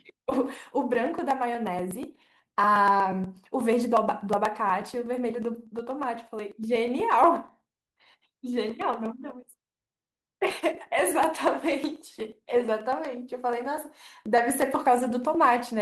O, o branco da maionese, a, o verde do, aba- do abacate e o vermelho do, do tomate. Eu Falei, genial! Genial, não? Exatamente, exatamente. Eu falei, nossa, deve ser por causa do tomate, né? A gente